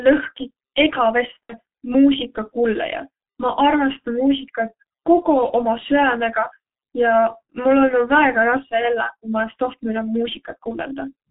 lõhki, egäveste muusigakullõja. Ma armasta muusikat kogo oma süämega ja mul olnuq väega rassõ elläq, ku ma es tohtnuq inämb muusikat kullõldaq.